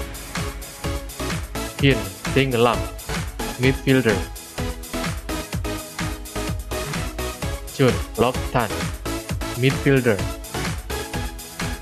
Hien Ding Lam, midfielder. Jun Lok Tan midfielder